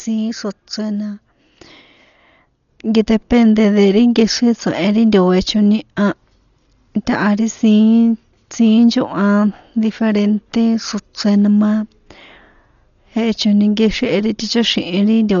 siín xrochren na nke depende de ri tso̱hen ri ntoe̱choni a táha ri siín siín nchóhan diferente xrochren noma echoni nkehe tiháxi̱hin ri